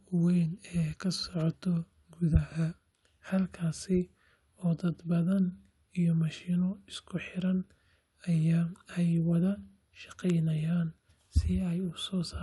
weyn ee ka socota gudaha, halkaas oo dad badan iyo mashiinno isku xiran ay wada shaqaynayaan si ay u soo